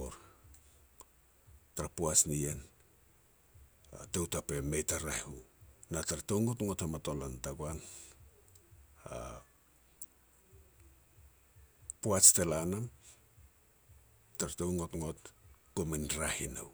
bor tara poaj nien. A tou tapa mei ta raeh u. Na tara tou ngotngot hamatolan tagoan, a poaj te la nam tara tou ngotngot, gomin raeh i nou.